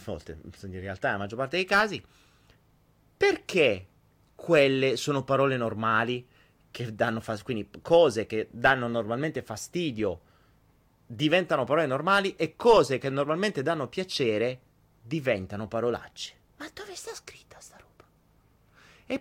volte, in realtà la maggior parte dei casi, perché quelle sono parole normali che danno fastidio, quindi cose che danno normalmente fastidio diventano parole normali e cose che normalmente danno piacere diventano parolacce. Ma dove sta scritta sta roba? E